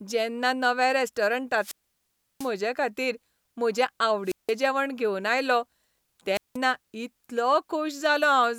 जेन्ना नव्या रेस्टॉरंटांतलो म्हजेखातीर म्हजें आवडीचें जेवण घेवन आयलो तेन्ना इतलों खूश जालों हांव